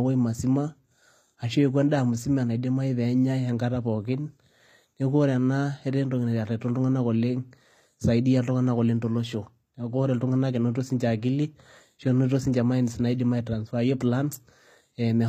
emauai masima arashu eeku endaa msima naidimayu pee enyai enkata pookin. Neeku ore ena etaa entoki natareto iltunganak oleng', isaidia iltunganak oleng' tolosho. Neeku ore iltunganak enoto sininje akili arashu enenoto sininje minds naidimi aa transfer plants meshomoita